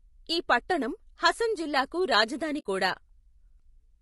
ఈ పట్టణం హసన్ జిల్లాకు రాజధాని కూడా.